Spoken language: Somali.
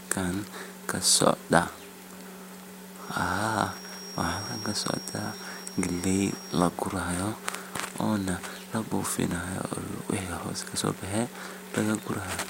halkaan kasocda? haa waxa halkaan kasocda Galey la guraayo oona la buufinaayo waxa lugaheeda hoosteda kaso baxey laga gurayo